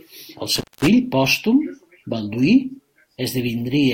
El fill pòstum Balduí esdevindria